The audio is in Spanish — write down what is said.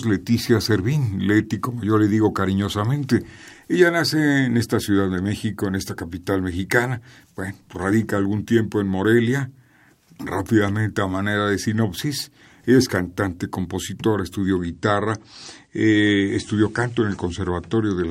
Leticia Servín, Leti, como yo le digo cariñosamente. Ella nace en esta ciudad de México, en esta capital mexicana. Bueno, radica algún tiempo en Morelia. Rápidamente, a manera de sinopsis, ella es cantante, compositor, estudió guitarra, eh, estudió canto en el Conservatorio de